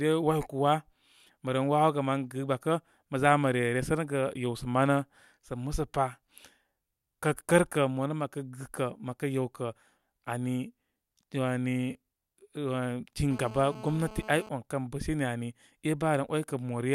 ryə waykuwa mə ren wawogə mən gi gba kə mə za mə re resə gə yewsə manə sə' musə pa. Kə' kərkə' monə məkə giplusrə məkə yewkə. Ani wani ah wan cingaba gomnati abary on. Kən bəshe ni ani, e' bə aren 'waykə mariya